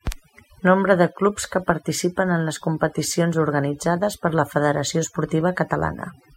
Nombre de clubs que participen en les competicions organitzades per la federació esportiva catalana.